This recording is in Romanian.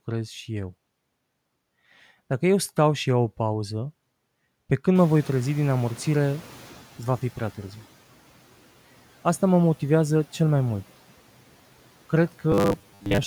lucrez și eu. Dacă eu stau și iau o pauză, pe când mă voi trezi din amorțire, va fi prea târziu. Asta mă motivează cel mai mult. Cred că e așa